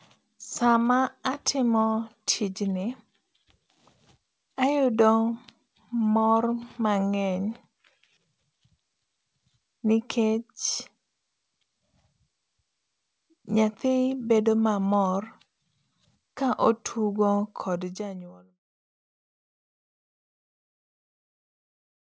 Sama atimo tijni ayudo mor mangeny nikech nyathi bedo mamor ka otugo kod janyuol mare, kendo nyathi